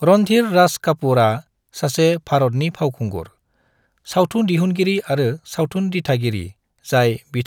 रणधीर राज कपूरआ सासे भरतनि फावखुंगुर, सावथुन दिहुनगिरि आरो सावथुन दिथागिरि जाय